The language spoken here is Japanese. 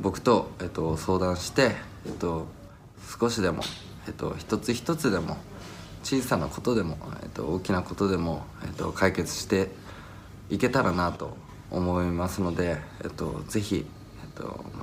僕と、えっと、相談して、えっと、少しでも、えっと、一つ一つでも小さなことでも、えっと、大きなことでも、えっと、解決していけたらなと思いますので、えっと、ぜひ、えっと、お